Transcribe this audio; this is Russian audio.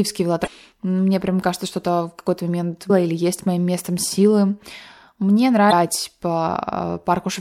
киевский велотрек. Мне прям кажется, что-то в какой-то момент или есть моим местом силы. Мне нравится гулять по э, парку